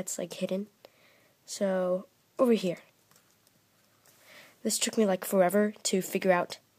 that's like hidden. So, over here. This took me like forever to figure out,